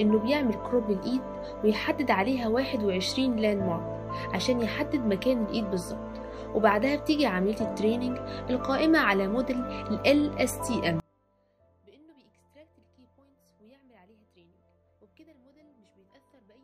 إنه بيعمل كروب للإيد ويحدد عليها 21 لاند مارك عشان يحدد مكان الايد بالظبط وبعدها بتيجي عملية التريننج القائمة على موديل ال LSTM بإنه بيكستراكت الكي بوينتس ويعمل عليها تريننج وبكده الموديل مش بيتأثر بأي